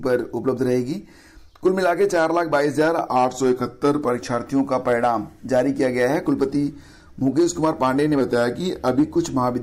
पर उपलब्ध रहेगी कुल मिला के चार लाख बाईस हज़ार आठ सौ इकहत्तर परीक्षार्थियों का परिणाम जारी किया गया है कुलपति मुकेश कुमार पांडे ने बताया कि अभी कुछ